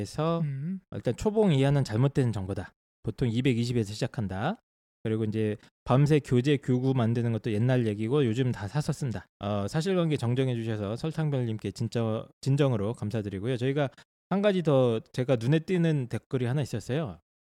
음. 일단 초봉 이하는 잘못된 정보다. 보통 220에서 시작한다. 그리고 이제 밤새 교재 교구 만드는 것도 옛날 얘기고 요즘 다 사서 쓴다. 어, 사실관계 정정해 주셔서 설탕별님께 진짜 진정으로 감사드리고요. 저희가 한 가지 더 제가 눈에 띄는 댓글이 하나 있었어요.